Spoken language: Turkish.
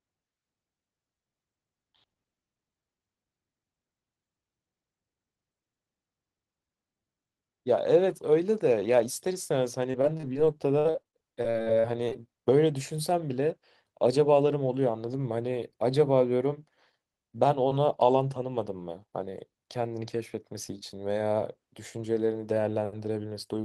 Ya evet öyle de ya ister istemez hani ben de bir noktada eee, hani böyle düşünsem bile acabalarım oluyor anladın mı? Hani acaba diyorum Ben ona alan tanımadım mı? Hani kendini keşfetmesi için veya düşüncelerini değerlendirebilmesi,